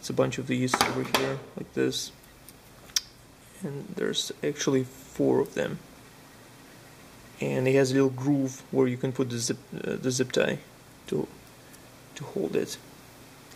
it's a bunch of these over here, like this. And there's actually four of them. And it has a little groove where you can put the zip, uh, the zip tie to, to hold it.